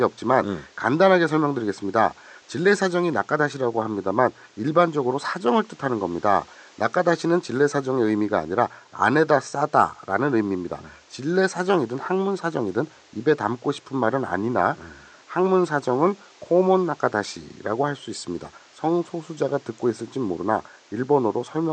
관계없지만 음. 간단하게 설명드리겠습니다. 진례사정이 낙가다시라고 합니다만 일반적으로 사정을 뜻하는 겁니다. 낙가다시는 진례사정의 의미가 아니라 안에다 싸다라는 의미입니다. 음. 진례사정이든 학문사정이든 입에 담고 싶은 말은 아니나 음. 학문사정은 코몬 낙가다시라고 할 수 있습니다. 성소수자가 듣고 있을진 모르나 일본어로 설명하지